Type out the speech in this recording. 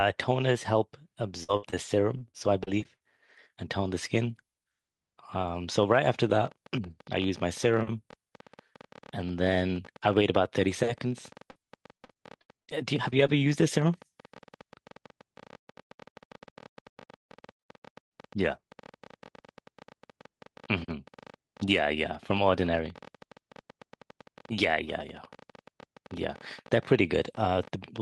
toners help absorb the serum, so I believe, and tone the skin. Um, so right after that, I use my serum, and then I wait about 30 seconds. Uh, Do you, have you ever used this serum? Yeah. hmm Yeah, yeah. From Ordinary. Yeah, yeah, yeah. Yeah, they're pretty good. Uh, the b- ones